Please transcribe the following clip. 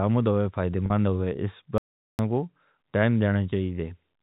کرامد ہووے فائدہ مند ہووے اس سنوں کو ٹائم دینا چاہی دے۔